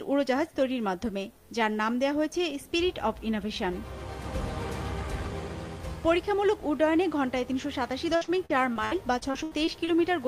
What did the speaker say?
উড়োজাহাজ তৈরির মাধ্যমে যার নাম দেওয়া হয়েছে স্পিরিট অফ ইনোভেশন পরীক্ষামূলক উড্ডয়নে ঘন্টায় তিনশো সাতাশি দশমিক চার মাইল বা ছশো তেইশ কিলোমিটার